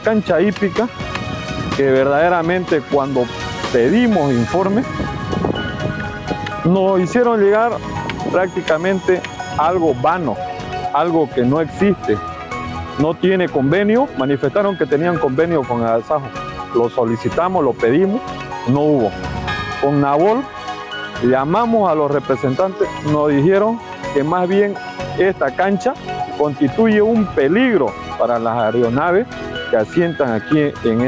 cancha hípica que verdaderamente cuando pedimos informe nos hicieron llegar prácticamente algo vano, algo que no existe, no tiene convenio, manifestaron que tenían convenio con Alzajo, lo solicitamos, lo pedimos, no hubo con Nabol, llamamos a los representantes, nos dijeron que más bien esta cancha constituye un peligro para las aeronaves que asientan aquí en